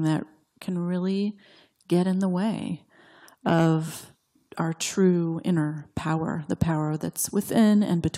that can really get in the way of our true inner power, the power that's within and